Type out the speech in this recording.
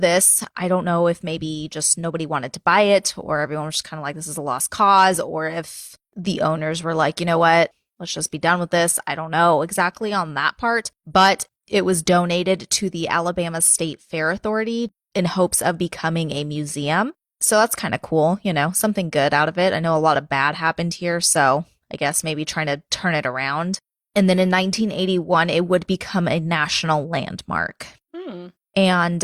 this, I don't know if maybe just nobody wanted to buy it, or everyone was just kind of like, this is a lost cause, or if the owners were like, you know what, let's just be done with this. I don't know exactly on that part, but it was donated to the Alabama State Fair Authority in hopes of becoming a museum. So that's kind of cool, you know, something good out of it. I know a lot of bad happened here, so I guess maybe trying to turn it around. And then in 1981, it would become a national landmark. Hmm. And